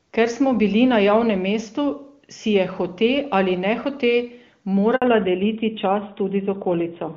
Ker smo bili na javnem mestu, si je hote ali nehote morala deliti čas tudi z okolico.